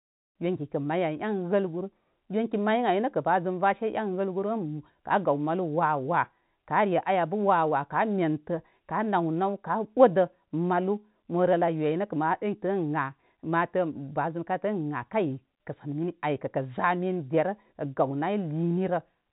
ya? Yonki may ən ay en wəl guru. Yonki may ən ay nəkə. Ba zum vase en wəl guru ən ka a gaw malu wa' wa' ka are aya bə wa' wa' kə a mentə kə a naw naw kə a odə malu mo rəl an yu ay nəkə ma əytə ə hh. Matə ba zum kə ə hh kay kəsən mini aykə kə za min derə. Kə gaw nay liikə minirə.